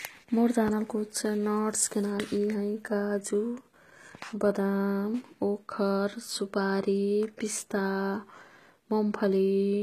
मोर् जानल कुछ नट्सके नाम यी हैं। काजु, बदाम, ओखर, सुपारी, पिस्ता, मोमफली,